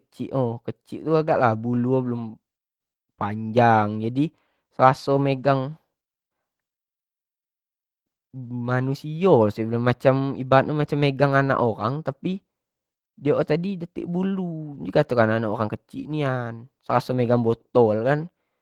kecik bulu nyo tu masih panjang, raso megang manusio cuma ibarat nyo macam dak tek bulu macam orang nian raso megang botol,